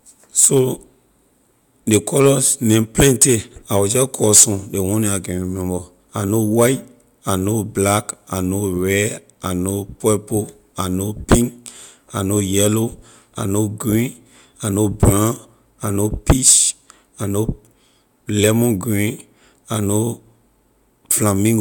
So ley colors neh plenty I will jeh call some ley one neh I can remember, I know white I know black I know red I know purple I know pink I know yellow I know green I know brown I know peach I know lemon green I know flamingo